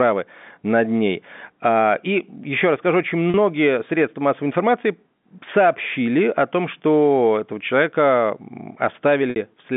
над ней. А, и еще раз скажу, очень многие средства массовой информации сообщили о том, что этого человека оставили в